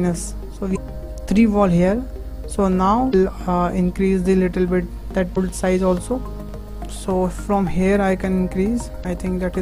minus so we 3 wall here so now will uh, increase the little bit that baseboard size also so from here I can increase I think that